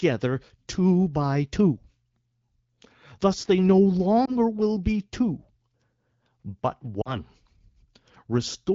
together two by two. Thus, they no longer will be two, but one, restored